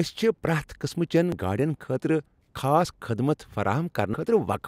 أسۍ چھ پرٛؠتھ قٕسمٕچٮ۪ن گاڑؠن خٲطرٕ خاص خدمت فراہم کرنہٕ خٲطرٕ وقف۔